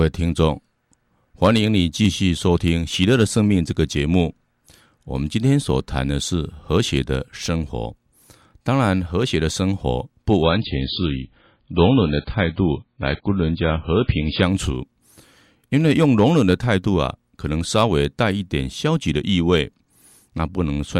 总欢迎你继续收听《喜乐的生命》这个节目。我们今天所谈的是和谐的生活。当然，和谐的生活不完全是以容忍的态度来跟人家和平相处，因为用容忍的态度啊，可能稍微带一点消极的意味，那不能算